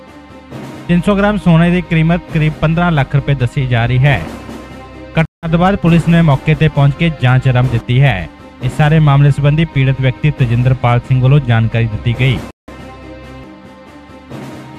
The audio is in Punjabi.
300 ਗ੍ਰਾਮ ਸੋਨੇ ਦੀ ਕੀਮਤ ਕਰੀਬ 15 ਲੱਖ ਰੁਪਏ ਦੱਸੀ ਜਾ ਰਹੀ ਹੈ ਤੋਂ ਬਾਅਦ ਪੁਲਿਸ ਨੇ ਮੌਕੇ ਤੇ ਪਹੁੰਚ ਕੇ ਜਾਂਚ ਆਰੰਭ ਦਿੱਤੀ ਹੈ ਇਸ ਸਾਰੇ ਮਾਮਲੇ ਸੰਬੰਧੀ ਪੀੜਤ ਵਿਅਕਤੀ ਤਜਿੰਦਰਪਾਲ ਸਿੰਘ ਵੱਲੋਂ ਜਾਣਕਾਰੀ ਦਿੱਤੀ ਗਈ